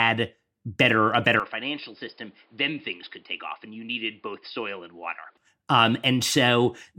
had better a better financial system, then things could take off, and you needed both soil and water. Um, and so